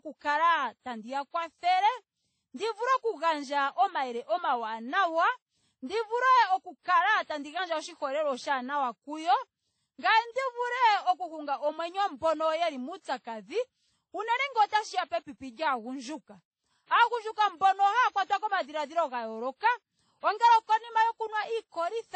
oku kala tandi ya kwathele. dni vule okugandja omayele omawanawa. ndi kale tandi gandja oshiholelwa oshaanawa kuyo. ngame ndi vulu oku hunga omwenyo mboka yeli muupyakadhi. unene ngele tashiya kepipi lyaagundjuka. Aagundjuka mboka haya kwatwa komadhiladhilo ga yooloka ongele pamwe okonima yokunwa iikolitha